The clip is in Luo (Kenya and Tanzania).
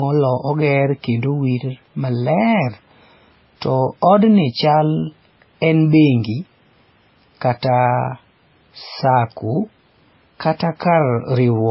moger kendo kendo owir maler, to odni chal en bengi kata sako kata kar riwruok